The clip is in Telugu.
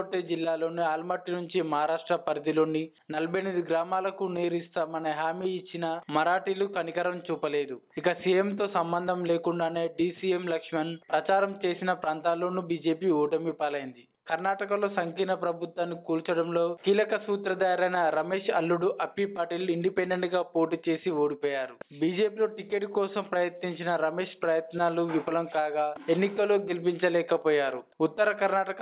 జిల్లాలోని ఆల్మట్టి నుంచి మహారాష్ట్ర పరిధిలోని నలభై గ్రామాలకు నీరు ఇస్తామనే హామీ ఇచ్చిన మరాఠీలు కనికరం చూపలేదు ఇక సీఎంతో సంబంధం లేకుండానే డీసీఎం లక్ష్మణ్ ప్రచారం చేసిన ప్రాంతాల్లోనూ బీజేపీ ఓటమి పాలైంది కర్ణాటకలో సంకీర్ణ ప్రభుత్వాన్ని కూల్చడంలో కీలక సూత్రధారైన రమేష్ అల్లుడు అప్పి పాటిల్ ఇండిపెండెంట్ గా పోటీ చేసి ఓడిపోయారు బీజేపీలో టికెట్ కోసం ప్రయత్నించిన రమేష్ ప్రయత్నాలు విఫలం కాగా ఎన్నికలు గెలిపించలేకపోయారు ఉత్తర కర్ణాటక